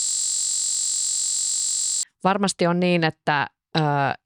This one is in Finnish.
varmasti on niin, että ää,